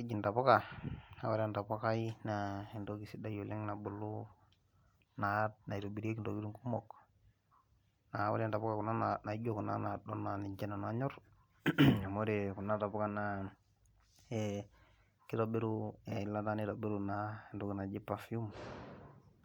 keji ntapuka. naa ore entappukai naa entoki naa nabulu naitobirirki ntokitin kumok. ore ntapuka naijo kuna naa ninche nanu anyor. amu ore kuna tapuka naa ee kitobiru eilata nitobiru naa entoki naji perfume naa